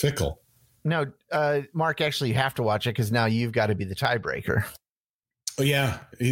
fickle. No, uh, Mark, actually, you have to watch it because now you've got to be the tiebreaker. Oh, yeah, he's